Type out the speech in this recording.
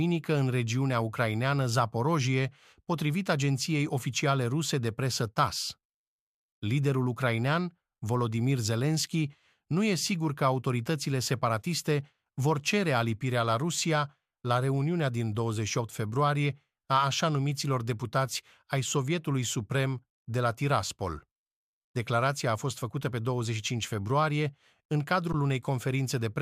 duminică în regiunea ucraineană Zaporojie, potrivit agenției oficiale ruse de presă TASS. Liderul ucrainean, Volodimir Zelensky, nu e sigur că autoritățile separatiste vor cere alipirea la Rusia la reuniunea din 28 februarie a așa numiților deputați ai Sovietului Suprem de la Tiraspol. Declarația a fost făcută pe 25 februarie în cadrul unei conferințe de